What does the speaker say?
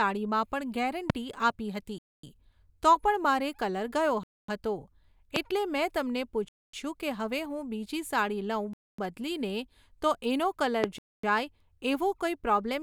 સાડીમાં પણ ગેરંટી આપી હતી, તો પણ મારે કલર ગયો હતો. એટલે મેં તમને પૂછ્યું કે હવે હું બીજી સાડી લઉં બદલીને તો એનો કલર જાય એવો કંઈ પ્રોબ્લેમ